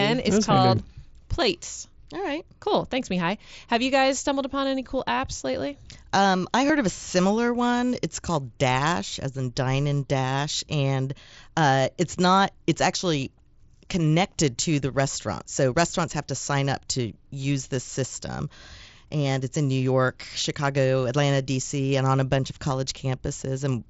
is called handy plates. All right. Cool. Thanks, Mihai. Have you guys stumbled upon any cool apps lately? Um, I heard of a similar one. It's called Dash, as in Dine and Dash. And uh, it's not, it's actually connected to the restaurant. So restaurants have to sign up to use this system. And it's in New York, Chicago, Atlanta, DC, and on a bunch of college campuses and